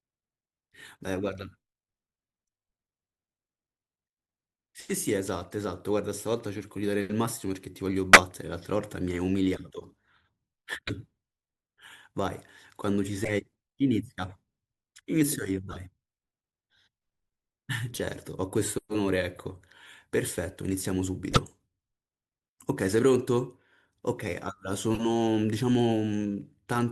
Beh, guarda. Sì, sì, esatto, esatto. Guarda, stavolta cerco di dare il massimo perché ti voglio battere. L'altra volta mi hai umiliato. Vai, quando ci sei, inizia. Inizio io, dai. Certo, ho questo onore, ecco. Perfetto, iniziamo subito. Ok, sei pronto? Ok, allora sono diciamo mh,